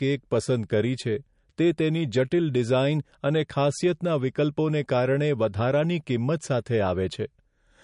Cake પસંદ કરી છે, તે તેની જટિલ ડિઝાઇન અને ખાસિયતના વિકલ્પોને કારણે વધારાની કિંમત સાથે આવે છે.